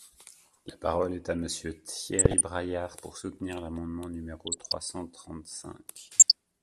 La parole est à Monsieur Thierry Braillard, pour soutenir l’amendement numéro trois cent trente-cinq.